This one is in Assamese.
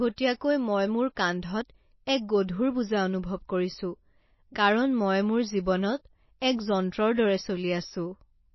শেহতীয়াকৈ মই মোৰ কান্ধত এক গধুৰ বোজা অনুভৱ কৰিছো কাৰণ মই মোৰ জীৱনত এক যন্ত্ৰৰ দৰে চলি আছোঁ।